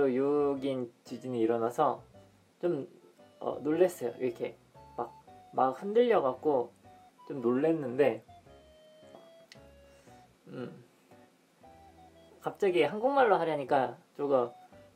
6인 지진이 일어나서 좀 어, 놀랬어요. 이렇게 막, 막 흔들려 갖고 좀 놀랬는데 음, 갑자기 한국말로 하려니까 조금